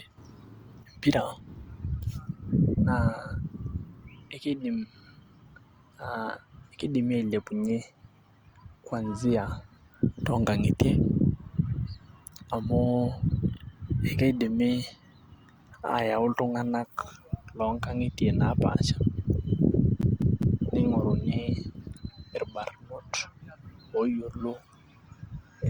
empira naa ekeidimi ailepunye kuansia too nkang'itie. amu keidimi aayau iltunganak lo nkang'itie naapasha, neing'oruni irbanot looyiolo